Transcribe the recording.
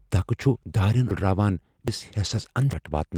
دھكہٕ چھٗ دارین الہٕ راوان میانِس حیسس اندس پیٹھ